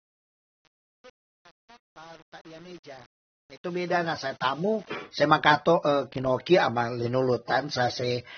noki sa ni lulut ke kasinan par ta wiya meja, nitu beda na sa tamu semakato ki noki amali nulut tan, sa se